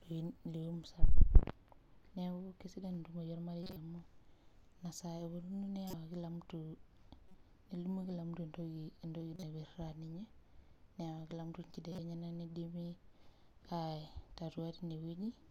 eretoto neakukesidai ntumoritin ormarei amu nelimuni kila mtu entoki naipirta ninye neyau kila mtu nchidai enyenak nidipi aitatua tine wueji